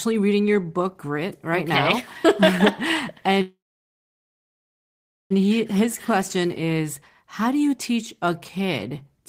reading your book Grit right okay. now. and he his question is, how do you teach a kid